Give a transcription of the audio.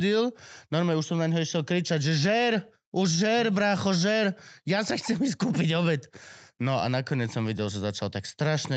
chodil, normálne už som na neho išiel kričať, že žer, už žer, brácho, žer, ja sa chcem ísť kúpiť obed. No a nakoniec som videl, že začal tak strašne